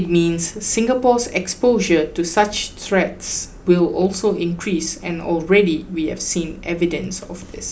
it means Singapore's exposure to such threats will also increase and already we have seen evidence of